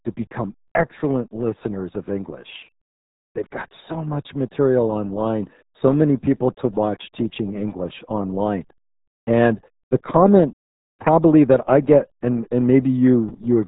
to become excellent listeners of English. They've got so much material online, so many people to watch teaching English online. And the comment probably that I get and and maybe you you